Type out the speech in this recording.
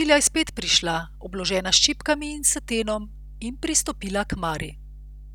Šivilja je spet prišla, obložena s čipkami in satenom, in pristopila k Mari.